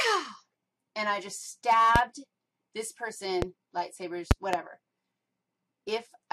And I just stabbed this person, lightsabers, whatever. If